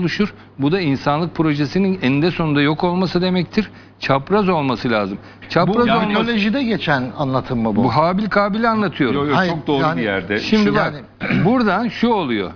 oluşur. Bu da insanlık projesinin eninde sonunda yok olması demektir. Çapraz olması lazım. Çapraz bu yani olması... biyolojide geçen anlatım mı bu? Bu Habil Kabil'i anlatıyorum. Yok yok Hayır, çok doğru yani, bir yerde. Şimdi bak yani... buradan şu oluyor.